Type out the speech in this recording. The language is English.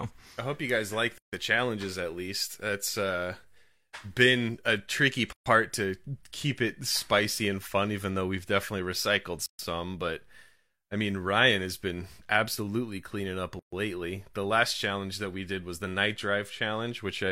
i hope you guys like the challenges at least that's uh been a tricky part to keep it spicy and fun, even though we've definitely recycled some. But I mean, Ryan has been absolutely cleaning up lately. The last challenge that we did was the night drive challenge, which